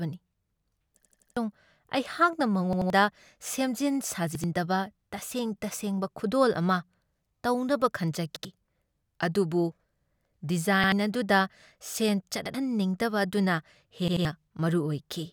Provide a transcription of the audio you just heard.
ꯑꯃꯁꯨꯡ ꯑꯩꯍꯥꯛꯅ ꯃꯉꯣꯟꯗ ꯁꯦꯝꯖꯤꯟ ꯁꯥꯖꯤꯟꯗꯕ ꯇꯁꯦꯡ ꯇꯁꯦꯡꯕ ꯈꯨꯗꯣꯜ ꯑꯃ ꯇꯧꯅꯕ ꯈꯟꯖꯈꯤ꯫ ꯑꯗꯨꯕꯨ ꯗꯤꯖꯥꯏꯟ ꯑꯗꯨꯗ ꯁꯦꯟ ꯆꯠꯍꯟꯅꯤꯡꯗꯕ ꯑꯗꯨꯅ ꯍꯦꯟꯅ ꯃꯔꯨꯑꯣꯏꯈꯤ ꯫